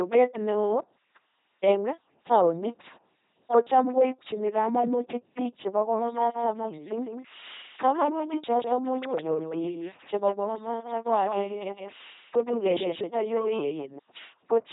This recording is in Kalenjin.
tuget neo eng' taonit kocham koibchini kamanutik biik chebo komosatak mising kamanuti choto much konyor biik chebo komosata ko agenge ko tugeshechuto yoen kocham